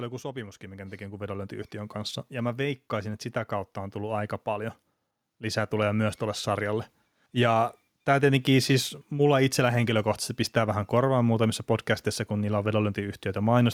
oli joku sopimuskin, mikä teki jonkun vedonlyöntiyhtiön kanssa. Ja mä veikkaisin, että sitä kautta on tullut aika paljon lisää tulee myös tuolle sarjalle. Ja Tämä tietenkin siis mulla itsellä henkilökohtaisesti pistää vähän korvaan muutamissa podcasteissa, kun niillä on vedonlyöntiyhtiöitä mainostaa,